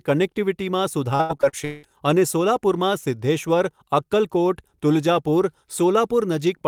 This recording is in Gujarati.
કનેક્ટિવિટીમાં સુધારો કરશે અને સોલાપુરમાં સિદ્ધેશ્વર, અક્કલકોટ, તુલજાપુર, સોલાપુર નજીક